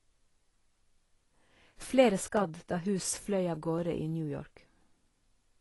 Flere skadd da hus fløy av gårde i New York.